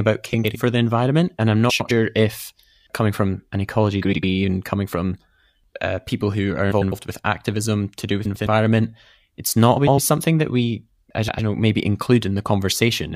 about caring for the environment. And I'm not sure if coming from an ecology degree and coming from uh, people who are involved with activism to do with environment, it's not always something that we, I don't know, maybe include in the conversation.